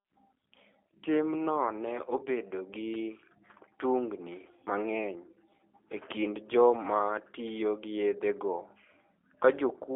Timno ni e obedo gi tuniginii manig'eniy e kinid joma tiyo gi yedhego, ka jokuoge